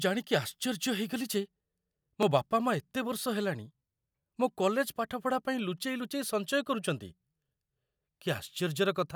ଜାଣିକି ଆଶ୍ଚର୍ଯ୍ୟ ହେଇଗଲି ଯେ ମୋ ବାପାମାଆ ଏତେ ବର୍ଷ ହେଲାଣି ମୋ କଲେଜ ପାଠପଢ଼ା ପାଇଁ ଲୁଚେଇ ଲୁଚେଇ ସଞ୍ଚୟ କରୁଚନ୍ତି । କି ଆଶ୍ଚର୍ଯ୍ୟର କଥା!